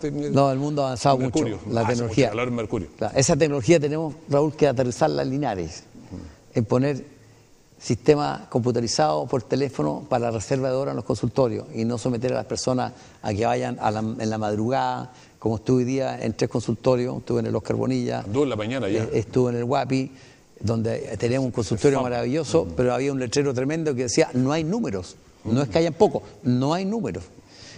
No, el mundo ha avanzado mucho, la ah, tecnología. Esa tecnología tenemos, Raúl, que aterrizarla en Linares, en poner sistemas computarizado por teléfono para reserva de en los consultorios y no someter a las personas a que vayan en la madrugada, como estuve hoy día en tres consultorios, estuve en el Oscar Bonilla. en la mañana ya. Eh, estuve en el Guapi donde teníamos un consultorio maravilloso, pero había un letrero tremendo que decía, no hay números, no es que hayan pocos no hay números.